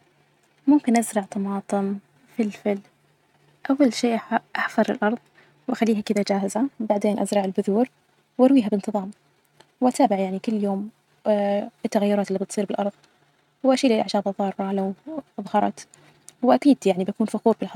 ممكن أزرع طماطم، فلفل، أول شئ أحفر الأرض وأخليها كدة جاهزة ،بعدين أزرع البذور وأرويها بإنتظام وأتابع يعني كل يوم التغيرات اللي بتصير بالأرظ وأشيل الأعشاب الظارة لو أذهرت وأكيد يعني بكون فخور